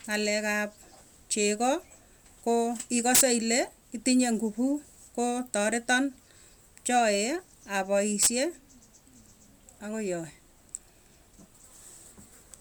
ng'alekap chego ko ikase ile itinye nguvuu, koo taretan choe apaisyee akoi yoe.